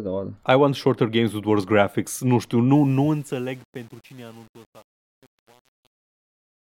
de ore. I want shorter games with worse graphics. Nu știu, nu, nu înțeleg pentru cine anunțul ăsta. Pentru oamenii care își cumpără un joc pe